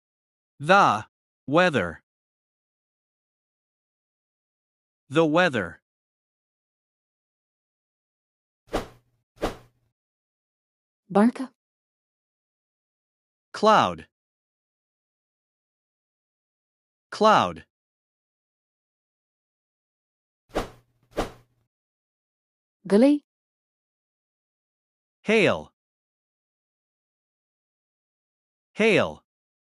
The weather. The weather. Barka. Cloud. Cloud. Gully. Hail. Hail.